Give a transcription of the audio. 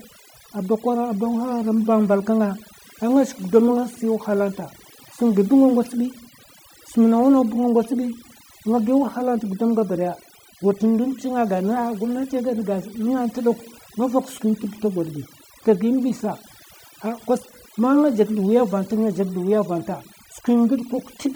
a boko haram ba mbalka nga a shik gudam ma ngasa si wahala nta. sam gi ngawats bi, sam nawa nawab nga ngwats bi, ngagi wahala nt gudam gaba daya gwatan ndun chinga gad gumnati gashi nèngè nt dok ngavak skwin tb ta gwadbita gi mè bi sa, ha kwas ma jakda wuya va nga jakd wuya vn ta skwi gèd ko kutè